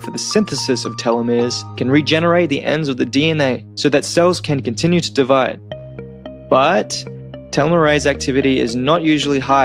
for the synthesis of telomeres, can regenerate the ends of the DNA so that cells can continue to divide. But Telomerase activity is not usually high